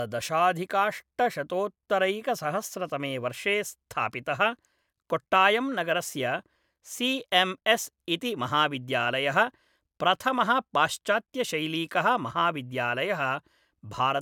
सप्तदशाधिकाष्टशतोत्तरैकसहस्रतमे वर्षे स्थापितः कोट्टायम्नगरस्य सी एम् एस् इति महाविद्यालयः प्रथमः पाश्चात्त्यशैलीकः महाविद्यालयः